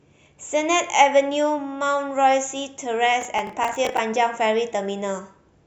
Sennett Avenue Mount Rosie Terrace and Pasir Panjang Ferry Terminal